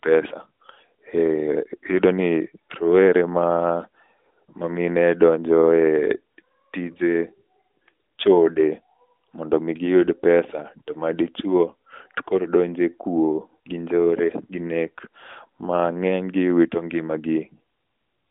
pesa. Iyudo ni rowere ma mamine do jo e tije chode mondo mi giyud pesa to madichuo to koro donjo e kuo gi njore gi nek mang'eny gi wito ngimagi